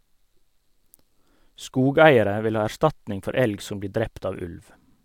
Skogeiere vil ha erstatning for elg som blir drept av ulv.